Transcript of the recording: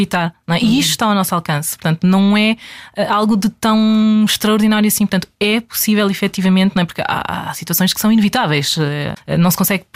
evitar. É? E uhum. isto está ao nosso alcance. Portanto, não é eh, algo de tão extraordinário assim. Portanto, é possível efetivamente, não é? porque há, há, situações que são inevitáveis, eh, eh, não se consegue